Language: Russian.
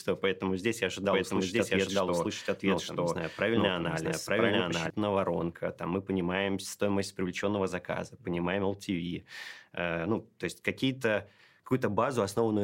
поэтому здесь я ожидал услышать ответ, что, ну, там, не знаю, правильный анализ, правильно посчитана воронка, там, мы понимаем стоимость привлеченного заказа, понимаем LTV, э, ну, то есть какие-то какую-то базу, основанную